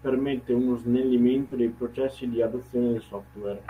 permette uno snellimento dei processi di adozione del software.